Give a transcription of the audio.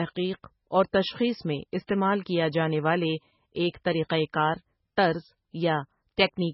تحقیق اور تشخیص میں استعمال کیا جانے والے ایک طریقہ کار طرز یا ٹیکنیک